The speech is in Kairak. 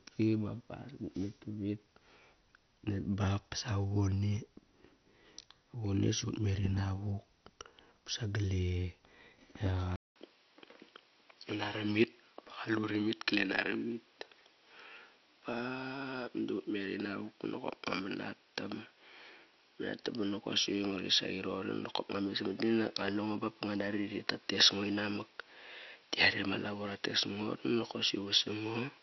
matki baba nakt ut met tavit ba ba savav vone. Savone sa utmeri navuk. Sagal e eqa me naramit. Ba qale ut imit gal e naramit ba banop ut meri navuk ba nokop ngua man atam. Ngua manatam banokop si ngari saqe roqori, nokop ngua mes ma gilini nokop qalengo bap inak nguanari rat tes ngo inamak. Di yare ma lavo ra tes ngo, dinokosi vas sa ngo.